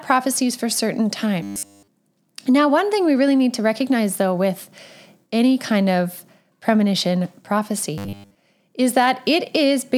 prophecies for certain times. Now, one thing we really need to recognize, though, with any kind of premonition prophecy is that it is